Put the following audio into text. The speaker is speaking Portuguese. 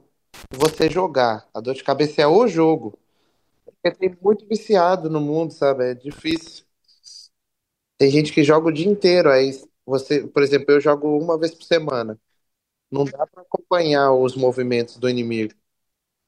você jogar. A dor de cabeça é o jogo. Porque tem muito viciado no mundo, sabe? É difícil. Tem gente que joga o dia inteiro, aí você, por exemplo, eu jogo uma vez por semana. Não dá pra acompanhar os movimentos do inimigo.